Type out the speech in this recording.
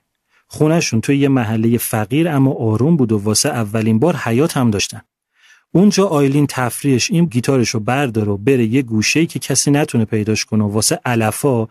خونهشون توی یه محله فقیر اما آروم بود و واسه اولین بار حیات هم داشتن اونجا آیلین تفریحش این گیتارش رو برداره و بره یه گوشه‌ای که کسی نتونه پیداش کنه و واسه علفا